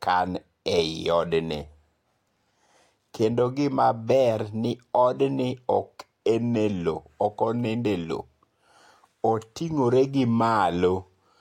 okan e yi odni, kendo gimaber ok enelo otingo're gi malo